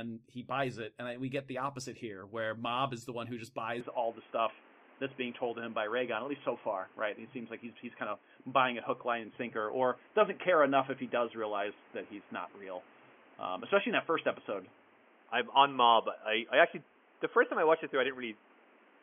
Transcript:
he buys it, and I, we get the opposite here, where Mob is the one who just buys all the stuff that's being told to him by Reigen, at least so far, right? It seems like he's he's kind of buying a hook, line, and sinker, or doesn't care enough if he does realize that he's not real, um, especially in that first episode. I'm on Mob. I, I actually the first time I watched it through, I didn't really